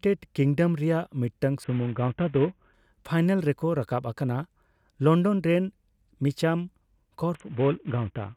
Kingdom ᱨᱮᱭᱟᱜ ᱢᱤᱫᱴᱟᱝ ᱥᱩᱢᱩᱝ ᱜᱟᱸᱣᱛᱟ ᱫᱚ ᱯᱷᱟᱭᱱᱟᱞ ᱨᱮᱠᱚ ᱨᱟᱠᱟᱵᱽ ᱟᱠᱟᱱᱟ ᱞᱚᱱᱰᱚᱱ ᱨᱮᱱ ᱢᱤᱪᱟᱢ ᱠᱚᱨᱯᱷᱚᱵᱚᱞ ᱜᱟᱸᱣᱛᱟ ᱾